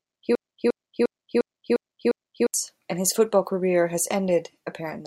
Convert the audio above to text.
Alouettes, and his football career has apparently ended.